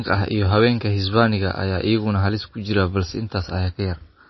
ah iyo haweenka Hisbaaniga ah ayaa iyaguna halis ku jira, balse intaas ayaa ka yar.